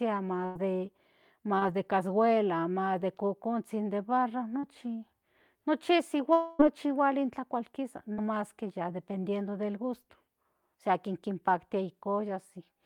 sea mas de cashuela mas de kokonzhin de barro nochi es igual nochi igual in tlakua kisa mas que ya dependiendo del gusto ósea akin kinpak watia ollantin